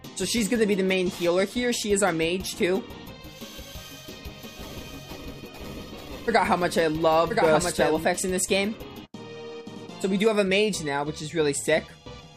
So she's gonna be the main healer here. She is our mage, too. Forgot how much I love the spell effects in this game. So we do have a mage now, which is really sick.